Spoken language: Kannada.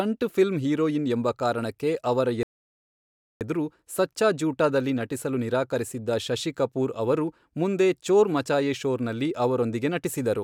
ಸ್ಟಂಟ್ ಫಿಲ್ಮ್ ಹೀರೋಯಿನ್ ಎಂಬ ಕಾರಣಕ್ಕೆ ಅವರ ಎದುರು ಸಚ್ಚಾ ಝೂಠಾ ದಲ್ಲಿ ನಟಿಸಲು ನಿರಾಕರಿಸಿದ್ದ ಶಶಿ ಕಪೂರ್ ಅವರು ಮುಂದೆ ಚೋರ್ ಮಚಾಯೆ ಶೋರ್ನಲ್ಲಿ ಅವರೊಂದಿಗೆ ನಟಿಸಿದರು.